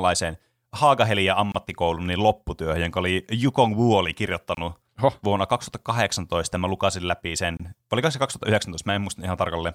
suomalaiseen ja ammattikoulun niin lopputyöhön, jonka oli Yukong Wu oli kirjoittanut Ho. vuonna 2018, ja mä lukasin läpi sen, oliko se 2019, mä en muista ihan tarkalleen,